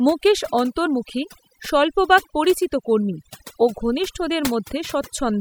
মুকেশ অন্তর্মুখী স্বল্পবাক পরিচিত কর্মী ও ঘনিষ্ঠদের মধ্যে স্বচ্ছন্দ